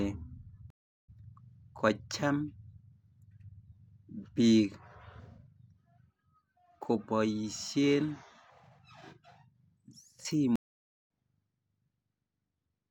kocham bik koboisien simoit